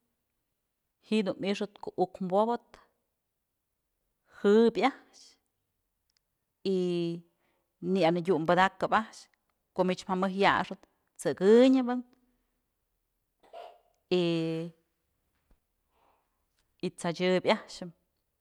ji'i dun mixëp ko'o uk wopëp jëbyë a'ax y në anëdyum padakëp a'ax ko'o mich ja'a mëj yaxëp t'sëkënyëbë y t'sëdyëb a'axëm.